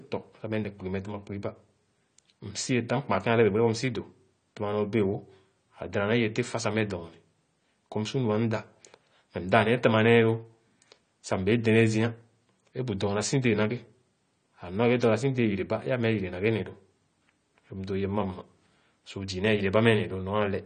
tɔ sah meh ne kpugi, meh tẽmà kpugi ba. Msi ye tam kpããn kẽ ale bẽẽ gbi kɔ msi dõ. Tẽmà nɔr bẽẽ wõ ã dana nee ye te fa sah meh dɔɔne kɔ msu nua mda, meh mda nee tẽmà nee loo sah mbee dè nee zia è bu dɔɔna si dẽẽ na ghe, alu na ghe dɔɔna sidee yẽreba é a meh yẽrẽ nee ne ló. So mdõõ ye mam ma. So zii nẽẽ é yereba meh ne ló nɔr alẽ.